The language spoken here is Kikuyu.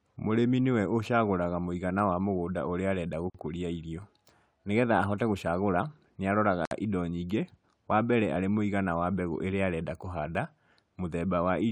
Mũrĩmi nĩwe ũcagũraga mũigana wa mũgũnda ũria arenda gũkũrĩa irio nĩgetha ahote gũcagũra nĩaroraga indo nyingĩ, wambere arĩ mũigana wa mbegũ ĩrĩa arenda kũhanda, mũthemba wa